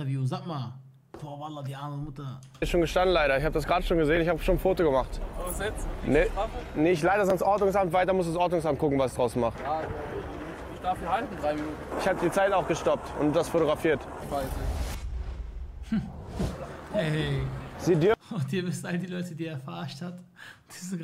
Interview? Sag mal. Boah, Wallah, die arme Mutter. Ist schon gestanden leider. Ich habe das gerade schon gesehen. Ich habe schon ein Foto gemacht. Was jetzt? Nee, nee, Leider leite das Ordnungsamt weiter. Muss das Ordnungsamt gucken, was es draus macht. Ja, also, ich darf hier halten, drei Minuten. Ich habe die Zeit auch gestoppt und das fotografiert. Scheiße. Ey. Sie dir. Und ihr wisst all halt die Leute, die er verarscht hat, die sind